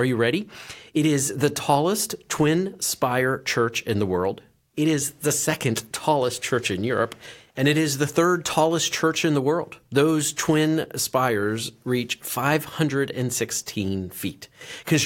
you ready? It is the tallest twin spire church in the world. It is the second tallest church in Europe, and it is the third tallest church in the world. Those twin spires reach 516 feet.